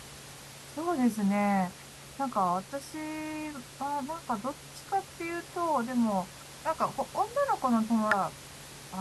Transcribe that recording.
そうですね。なんか私は、なんかどっちかっていうと、でも、なんかこう女の子の友は、あ